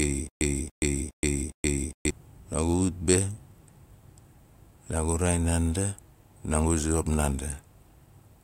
ndi Naagu ut be, naagu raain naanda, naagu zop naandu